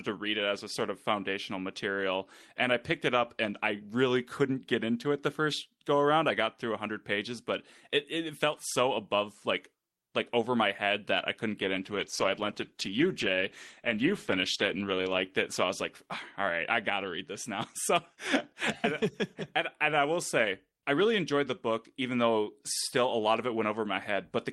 to read it as a sort of foundational material, and I picked it up, and I really couldn't get into it the first go around. I got through hundred pages, but it, it felt so above like like over my head that I couldn't get into it. So I lent it to you, Jay, and you finished it and really liked it. So I was like, all right, I got to read this now. So, and, and, and, I will say, I really enjoyed the book, even though still a lot of it went over my head. But the